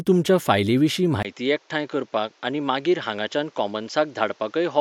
तुमच्या फायलीविशीं म्हायती एकठांय करपाक आनी मागीर हांगाच्यान कॉमन्साक धाडपाकय हो